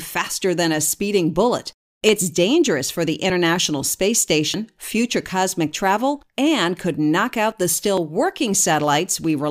faster than a speeding bullet. It's dangerous for the International Space Station, future cosmic travel, and could knock out the still working satellites we